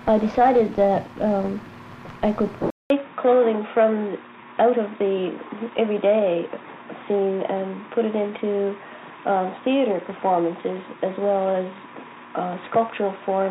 I decided that um, I could take clothing from out of the everyday scene and put it into um, theater performances as well as uh, sculptural forms